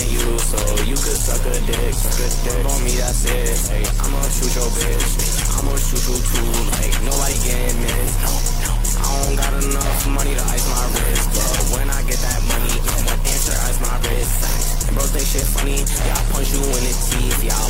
you, so you could suck a dick. Suck a dick. on me, that's it. Hey, I'ma shoot your bitch. I'ma shoot you too, like, nobody getting missed. No, no. I don't got enough money to ice my wrist, but when I get that money, I'ma answer ice my wrist. And bros think shit funny, yeah, I punch you in the teeth, yeah, I'll